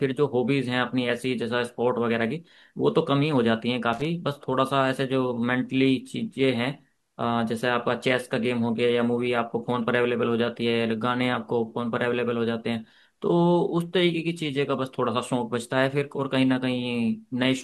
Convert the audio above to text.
फिर जो हॉबीज़ हैं अपनी ऐसी जैसा स्पोर्ट वगैरह की वो तो कम ही हो जाती हैं काफ़ी बस थोड़ा सा ऐसे जो मेंटली चीज़ें हैं अ, जैसे आपका चेस का गेम हो गया या मूवी आपको फ़ोन पर अवेलेबल हो जाती है गाने आपको फ़ोन पर अवेलेबल हो जाते हैं तो उस तरीके की चीज़ें का बस थोड़ा सा शौक बचता है फिर और कहीं ना कहीं नए